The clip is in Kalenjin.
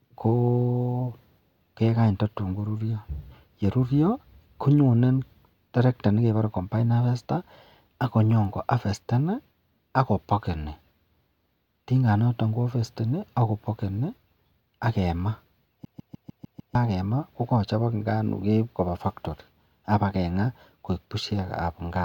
kegany tatun korurio ak yerurio konyonen terekta nekebare combine harvester akonyobko harvesten akobakeni akemaa ak yekakemaa kokachabok nganuk ageib Koba factori kengaa